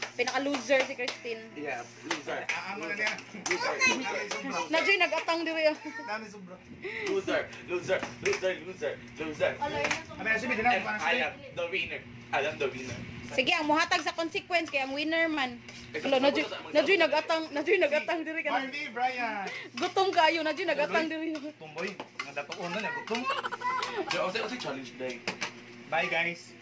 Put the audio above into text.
pinaka loser si Christine. Yeah, loser. Amo ah, ah, na niya. Loser. Oh na jud nagatang diwa. Oh. Nani sobra. Loser, loser, loser, loser, loser. Alay Ano si bitin na? I am the winner. I am the winner. Sige, ang muhatag sa consequence kay ang winner man. Hello, na Joy, nag-atang, nagatang, na Joy nagatang diri ka. Hindi, Brian. Gutom kayo, na Joy nagatang diri. Tumboy, nadatuon na gutom. Yo, sa challenge day. Bye guys.